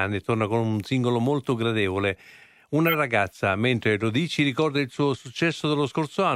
torna con un singolo molto gradevole. Una ragazza, mentre dici, ricorda il suo successo dello scorso